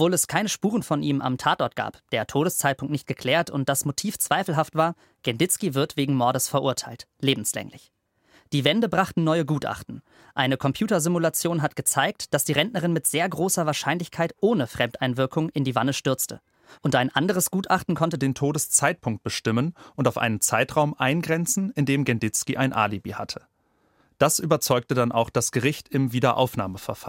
es keine Spuren von ihm am Tatort gab, der Todeszeitpunkt nicht geklärt und das Motiv zweifelhaft war, Genditzki wird wegen Mordes verurteilt, lebenslänglich. Die Wände brachten neue Gutachten. Eine Computersimulation hat gezeigt, dass die Rentnerin mit sehr großer Wahrscheinlichkeit ohne Fremdeinwirkung in die Wanne stürzte. Und ein anderes Gutachten konnte den Todeszeitpunkt bestimmen und auf einen Zeitraum eingrenzen, in dem Genditzki ein Alibi hatte. Das überzeugte dann auch das Gericht im Wiederaufnahmeverfahren.